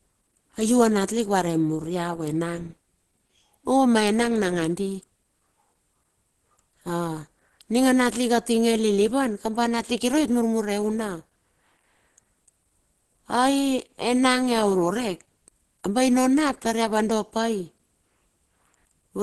ai u a natlik va re mur iau enang. o ma enang nangandi ma ning a natlik atinge liliuan, kaba a natlik irue iot murmur euna, ai enang ia ururek, kamba ino nap tar ia avodo pai